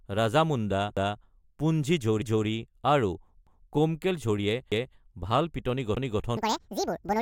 ৰাজামুণ্ডা, পুঞ্জি ঝোডি, আৰু কোমকেল ঝোডিয়ে ভাল পিটনি গঠন কৰে যিবোৰ বনৰীয়া গাহৰি আৰু